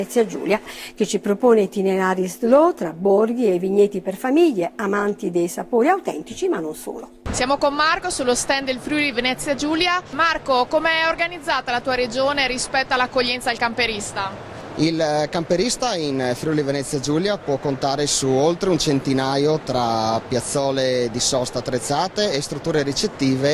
Venezia Giulia, che ci propone itinerari slow tra borghi e vigneti per famiglie, amanti dei sapori autentici ma non solo. Siamo con Marco sullo stand del Friuli Venezia Giulia. Marco, com'è organizzata la tua regione rispetto all'accoglienza al camperista? Il camperista in Friuli Venezia Giulia può contare su oltre un centinaio tra piazzole di sosta attrezzate e strutture ricettive